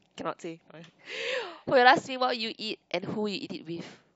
cannot say for your last meal what would you eat and who you eat it with